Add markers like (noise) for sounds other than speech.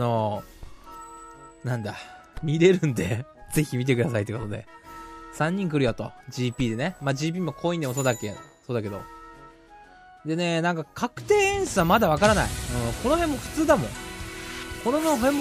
のー、なんだ、見れるんで (laughs) ぜひ見てくださいってことで。3人来るよと、GP でね。まあ、GP もコインでもそうだけ、そうだけど。でね、なんか確定演出はまだわからない。うん、この辺も普通だもん。この辺も